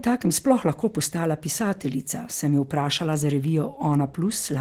potemtakem sploh lahko postala pisateljica, sem jo vprašala za revijo Onaplus